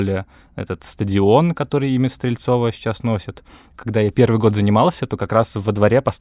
поле этот стадион, который имя Стрельцова сейчас носит. Когда я первый год занимался, то как раз во дворе